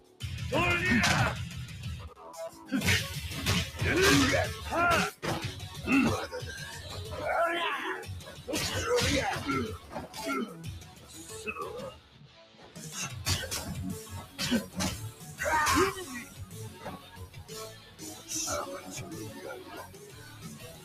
うっ